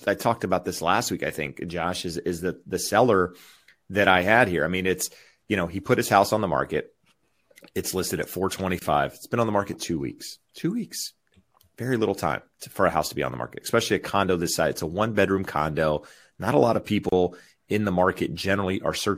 I talked about this last week, I think, Josh, is, is that the seller that I had here. I mean, it's, you know, he put his house on the market. It's listed at 425. It's been on the market two weeks, two weeks, very little time to, for a house to be on the market, especially a condo this size. It's a one bedroom condo. Not a lot of people in the market generally are searching